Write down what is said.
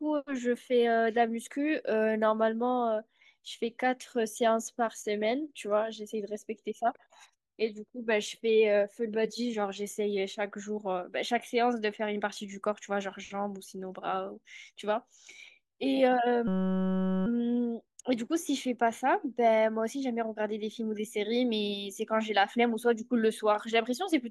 coup, je fais euh, de la muscu. Euh, normalement, euh, je fais quatre euh, séances par semaine, tu vois, j'essaye de respecter ça. Et du coup, ben je fais euh, full body, genre, j'essaye chaque jour, euh, bah, chaque séance de faire une partie du corps, tu vois, genre jambes ou sinon bras, ou- tu vois. Et, euh, et du coup, si je fais pas ça, ben moi aussi, j'aime bien regarder des films ou des séries, mais c'est quand j'ai la flemme ou soit, du coup, le soir. J'ai l'impression que c'est plutôt